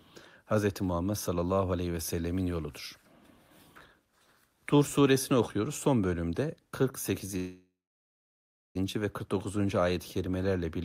Hz. Muhammed sallallahu aleyhi ve sellemin yoludur. Tur suresini okuyoruz. Son bölümde 48. ve 49. ayet-i kerimelerle